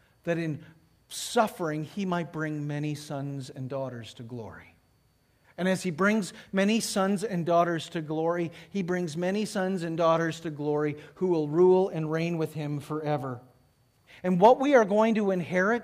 that in suffering he might bring many sons and daughters to glory. And as he brings many sons and daughters to glory, he brings many sons and daughters to glory who will rule and reign with him forever. And what we are going to inherit,